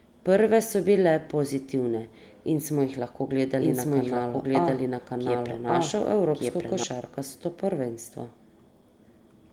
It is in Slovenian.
Prve so bile pozitivne in smo jih lahko gledali na Kanalu A, ki je prenašal evropsko košarkarsko prvenstvo.